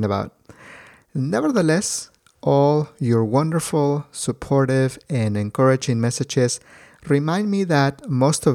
about. Nevertheless, all your wonderful, supportive, and encouraging messages remind me that most of